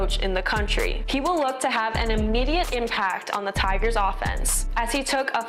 in the country. He will look to have an immediate impact on the Tigers offense, as he took a